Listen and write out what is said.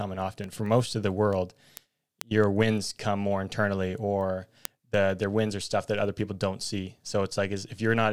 coming often. For most of the world, your wins come more internally, or the their wins are stuff that other people don't see. So it's like is, if you're not